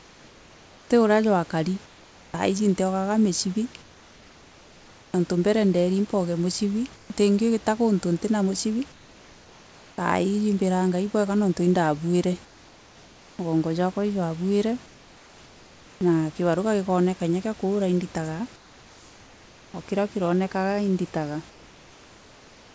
hûra jwakari thaisi ntiogaga michibi nontû mbere indairi bogage michibi, ntingita kûntû ntina micibi, thasi imbiraa ngai ibwega indabwee migongo jokwa ûwabwire na kibarûa kinya kia kûira indiraga okira kiraonekaga indiraga